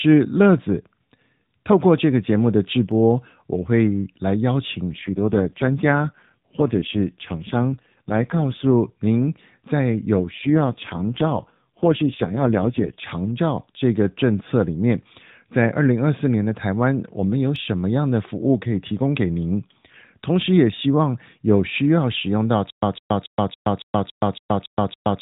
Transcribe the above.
是乐子。透过这个节目的直播，我会来邀请许多的专家或者是厂商来告诉您，在有需要长照或是想要了解长照这个政策里面，在二零二四年的台湾，我们有什么样的服务可以提供给您。同时，也希望有需要使用到